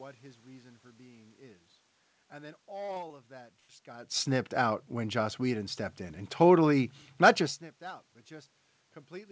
what his reason for being is. And then all of that just got snipped out when Joss Whedon stepped in and totally, not just snipped out, but just completely